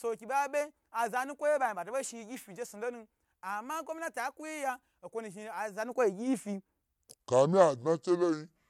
sowoki baba azanukwoyi ye ba yi bato shiyigyi filona, ama ngomnatu a kuyi ya okwo nu zhn azanukwoyi gyi yifi afi adnacheloyi